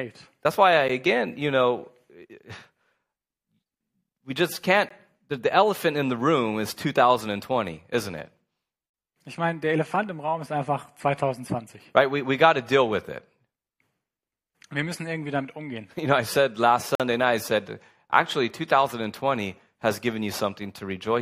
Welt. That's why I again, you know, We just can't. The, the elephant in the room is 2020, isn't it? Ich meine, der Elefant im Raum ist einfach 2020. Right? We, we got to deal with it. Wir müssen irgendwie damit umgehen. You know, I said last Sunday night, I said, actually, 2020 has given you something to rejoice